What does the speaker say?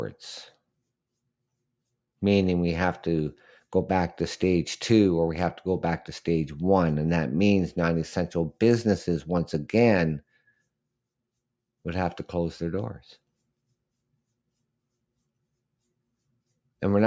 backwards, meaning we have to go back to stage two or we have to go back to stage one. And that means non essential businesses, once again, would have to close their doors. and we're